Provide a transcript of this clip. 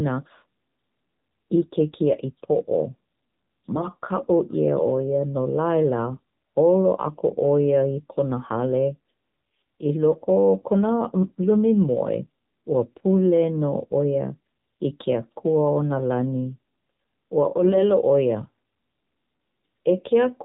i ke kiaʻipoʻo! Makaʻu ʻia ʻoia no laila, holo aku ʻo ia i kona hale. I loko o kona lumimoe, ua pule nō ʻo ia i ke Akua o nā lani! Ua ʻolelo ʻo ia, “E ke Akua